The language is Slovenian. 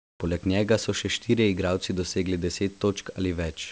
Poleg njega so še štirje igralci dosegli deset točk ali več.